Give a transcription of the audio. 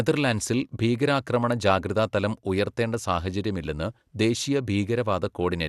നെതർലൻഡ്സിൽ ഭീകരാക്രമണ ജാഗ്രതാ തലം ഉയർത്തേണ്ട സാഹചര്യമില്ലെന്ന് ദേശീയ ഭീകരവാദ കോഡിനേറ്റർ